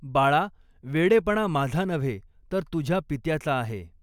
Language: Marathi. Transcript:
बाळा, वेडेपणा माझा नव्हे, तर तुझ्या पित्याचा आहे.